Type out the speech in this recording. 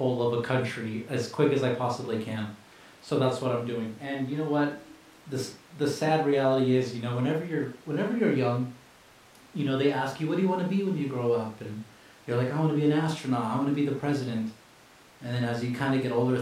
of a country as quick as I possibly can. So that's what I'm doing. And you know what? This the sad reality is, you know, whenever you're whenever you're young, you know, they ask you, what do you want to be when you grow up? And you're like, I want to be an astronaut. I want to be the president. And then as you kind of get older,